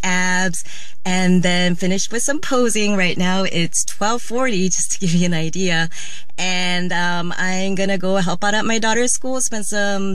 abs, and then finished with some posing. Right now it's 1240, just to give you an idea. And um, I'm gonna go help out at my daughter's school, spend some